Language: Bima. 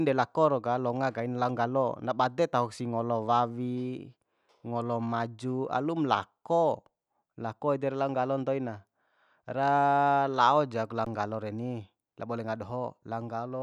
de lako rau ka longa kain lao nggalo na bade tahok si ngolo wawi ngolo maju alum lako lako eder lao nggalo ntoi na ra lao jak lao nggalo reni labo lenga doho lao nggalo